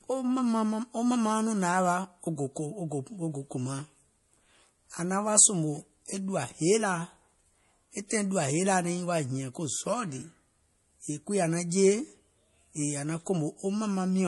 wo mȧmauŋ nɔɔ̀ŋ nȧŋ yaȧ wa wo gòkòmàaŋ, ȧŋ naŋ wa sòmò e ɗùȧ heelȧa, e tàìŋ ɗùȧ heelȧa ȧŋ naŋ nyiŋ wa hìɛ̀ŋ ko zɔɔdìì, yèè kuii ȧŋ naŋ jeè yèè aŋ naŋ kòmò mȧmaŋ miɔ̀ŋ,